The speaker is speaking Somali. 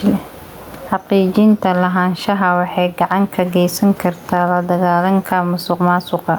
Xaqiijinta lahaanshaha waxay gacan ka geysan kartaa la dagaallanka musuqmaasuqa.